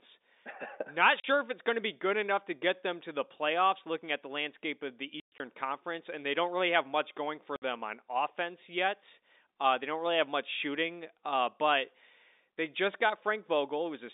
Not sure if it's going to be good enough to get them to the playoffs, looking at the landscape of the Eastern Conference, and they don't really have much going for them on offense yet. Uh, they don't really have much shooting, uh, but. They just got Frank Vogel, who's a